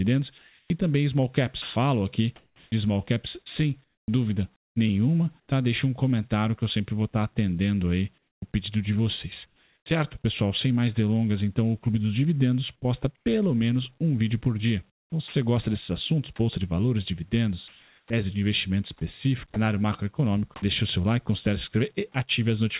dividendos e também small caps, falo aqui de small caps sem dúvida nenhuma, tá? Deixa um comentário que eu sempre vou estar atendendo aí o pedido de vocês. Certo, pessoal? Sem mais delongas, então o Clube dos Dividendos posta pelo menos um vídeo por dia. Então, se você gosta desses assuntos, bolsa de valores, dividendos, tese de investimento específico, cenário macroeconômico, deixe o seu like, considere se inscrever e ative as